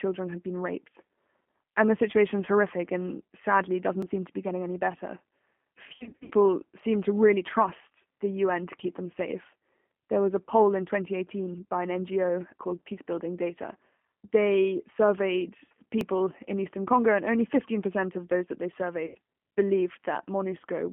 children have been raped. And the situation is horrific and sadly doesn't seem to be getting any better. Few people seem to really trust the UN to keep them safe. There was a poll in 2018 by an NGO called Peacebuilding Data they surveyed people in eastern Congo, and only 15% of those that they surveyed believed that MONUSCO